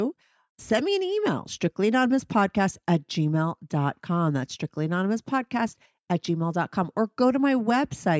send me an email, strictlyanonymouspodcast at gmail.com. That's strictlyanonymouspodcast at gmail.com. Or go to my